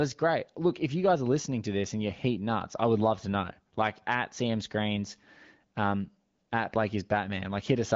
it's great. Look, if you guys are listening to this and you're heat nuts, I would love to know. Like at CM Screens, um, at Blakey's Batman, like hit us